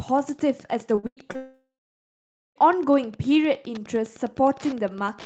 positive as the week ongoing period interest supporting the market